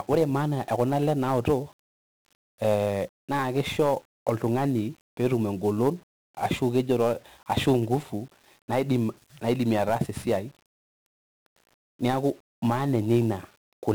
ore maana ekuna ale naaotok naa kisho oltungani pee etum enkolon aashu ingufu pee etum ataasa esiai neeku maana enye ina